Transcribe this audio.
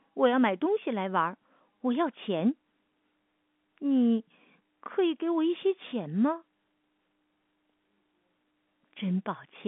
我要买东西来玩，我要钱。你，可以给我一些钱吗？”真抱歉，